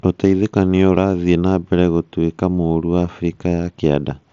ũteithũkanio ũrathĩe na mbere gũtuĩka mũrũ Afrika ya Kĩanda?